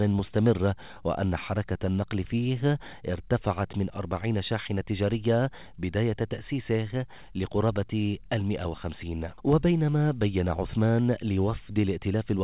مستمر وأن حركة النقل فيه ارتفعت من 40 شهر شاحنة تجارية بداية تأسيسه لقرابة 150 وبينما بين عثمان لوفد الائتلاف